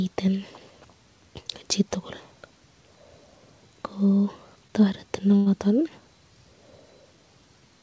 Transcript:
miten chitukul ko , toreti noton